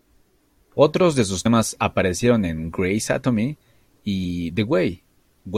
Otros de sus temas aparecieron en Grey's Anatomy y The Way, Way